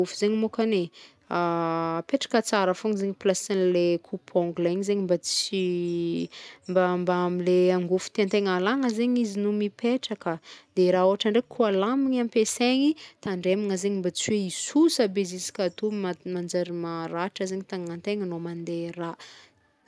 zegny môkany e, apetraka tsara fogna placenle coupe ongle igny zegny mba tsy mba- mba amle angofo tiantegna alagna ndraiky izy no mipetraka de raha ôhatra ndaiky ka lame ampiasaigny tandremagna zegny mba tsy hoe hisosa be jusk'atô ma- manjary maratra zegny tagnagnantegna no mande rà.